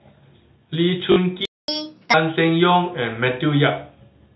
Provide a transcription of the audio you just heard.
Lee Choon Kee Tan Seng Yong and Matthew Yap